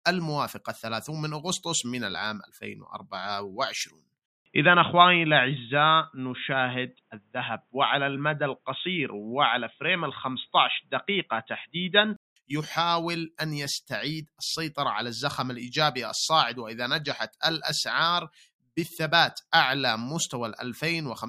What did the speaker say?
الموافق 30 من أغسطس من العام 2024 إذا أخواني الأعزاء نشاهد الذهب وعلى المدى القصير وعلى فريم ال 15 دقيقة تحديدا يحاول أن يستعيد السيطرة على الزخم الإيجابي الصاعد وإذا نجحت الأسعار بالثبات أعلى مستوى ال